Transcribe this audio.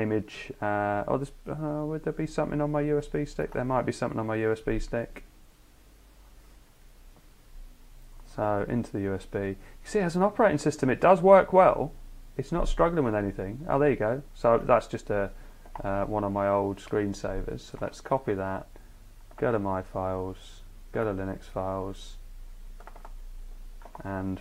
image. Uh, oh, this, uh, would there be something on my USB stick? There might be something on my USB stick. So uh, into the USB. You see, as an operating system, it does work well. It's not struggling with anything. Oh, there you go. So that's just a uh, uh, one of my old screensavers. So let's copy that, go to my files, go to Linux files, and